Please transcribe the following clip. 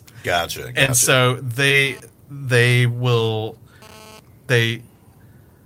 Gotcha, gotcha. And so they they will they